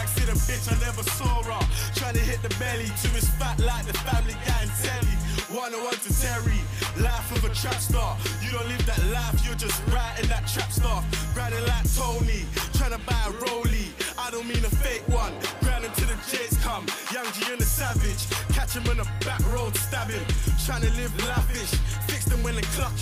see the bitch I never saw her. Tryna to hit the belly to his fat like the family guy in telly. One on one to Terry, life of a trap star. You don't live that life, you're just writing that trap stuff. Grinding like Tony, tryna to buy a Roly. I don't mean a fake one. Grinding till the J's come, young G and the savage catch him on back road, Trying to live lavish, fixed him when they clocking.